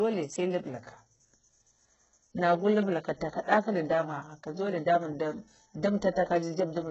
dolə da ŋebuka lubalaka, nago lubulaka ta kanuta dadamuyha, kajawa ta mafataka jekə